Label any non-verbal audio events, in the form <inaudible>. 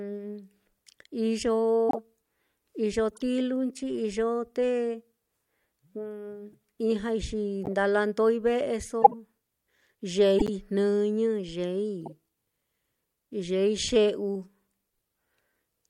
<hesitation> iyo <hesitation> iyo tilunchi iyo te <hesitation> ijñai xi ndalandoi ve'eso, yeei jnɨñɨ, yeei <hesitation> yeei xe'u <hesitation> <hesitation>